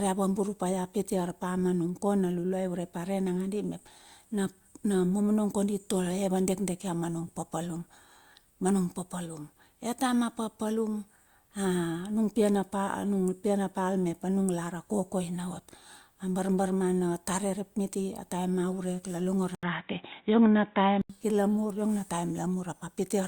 ia vaburupa iau pite arpa ma nung ko na luluai urep are nangadi mep na na momonong kondi i tole la iva dekdek iau ma nung papalum, ma nung papalum. A taem a papalum, a nung pia napal, anung piana pal mep a nung lar a kokoina ot. A barbar mana tare rap miti, a taem a urek la longor na narate. Iong na taem kir la mur, iong na taem hap a pite